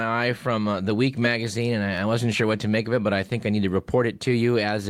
my eye from uh, The Week magazine, and I, I wasn't sure what to make of it, but I think I need to report it to you as